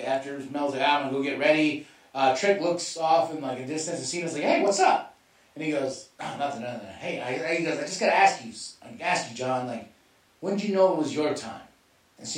after Mel's like, ah, I'm gonna go get ready. Uh, Trick looks off in like a distance, and Cena's like, Hey, what's up? And he goes, oh, nothing, nothing. Hey, I, I, he goes, I just gotta ask you, ask you, John, like, when did you know it was your time? And